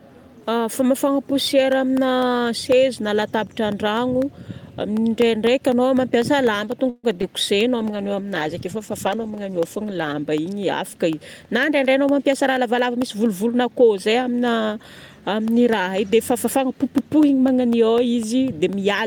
Famafagna poussière amina sezy na latabatra andragno: ndraindraika anao mampiasa lamba tonga dia kosehigna magnany aminazy ake fa fafagnao magnany eo fogna lamba igny, afaka igny. Na ndraindray anao mampiasa raha lavalava misy volon'akoho zay amina amin'i raha igny dia fafafagna popopohigna magnany eo izy dia miala